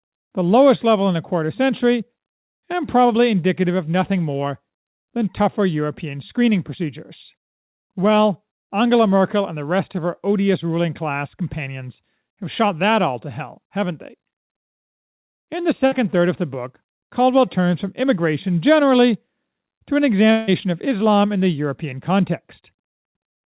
the lowest level in a quarter century, and probably indicative of nothing more than tougher European screening procedures. Well, Angela Merkel and the rest of her odious ruling class companions have shot that all to hell, haven't they? In the second third of the book, Caldwell turns from immigration generally to an examination of Islam in the European context.